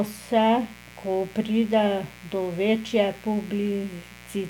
se, ko pride do večje publicitete.